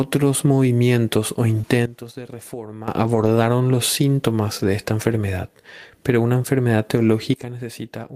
Otros movimientos o intentos de reforma abordaron los síntomas de esta enfermedad, pero una enfermedad teológica necesita una